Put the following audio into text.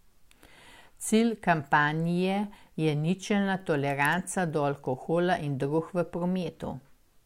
Cilj kampanje je ničelna toleranca do alkohola in drog v prometu.